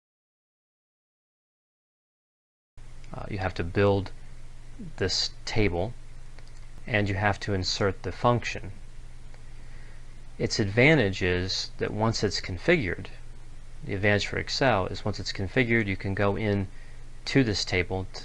uh, you have to build this table and you have to insert the function. Its advantage is that once it's configured, the advantage for Excel is once it's configured you can go in to this table, to